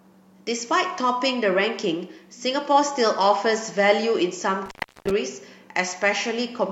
despite topping the ranking Singapore still offers value in some categories especially